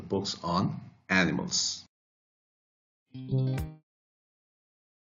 books on animals.